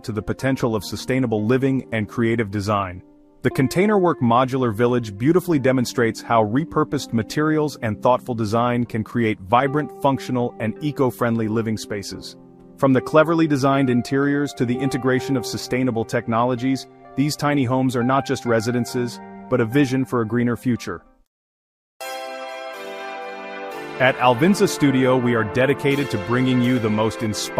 to the potential of sustainable living and creative design. The Containerwerk Modular Village beautifully demonstrates how repurposed materials and thoughtful design can create vibrant, functional, and eco-friendly living spaces. From the cleverly designed interiors to the integration of sustainable technologies, these tiny homes are not just residences, but a vision for a greener future. At Alvinsa Studio, we are dedicated to bringing you the most